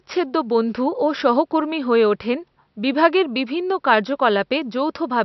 অবিচ্ছেদ্য বন্ধু ও সহকর্মী হয়ে ওঠেন, বিভাগের বিভিন্ন কার্যকলাপে যৌথভাবে